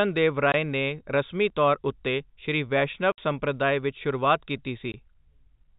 ਦੇਵ ਰਾਏ ਨੇ ਰਸਮੀ ਤੌਰ ਉੱਤੇ ਸ੍ਰੀ ਵੈਸ਼ਨਵ ਸੰਪ੍ਰਦਾਏ ਵਿੱਚ ਸ਼ੁਰੂਆਤ ਕੀਤੀ ਸੀ।